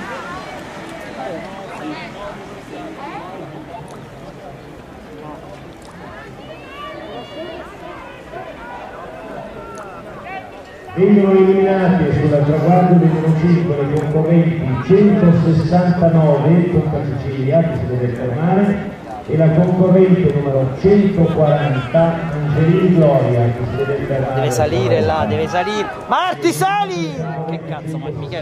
vengono eliminati sulla traguardo numero 5 dei concorrenti 169 Conca Sicilia che si deve fermare e la concorrente numero 140 Angelini Gloria deve salire là, deve salire Marti sali! che cazzo ma Michele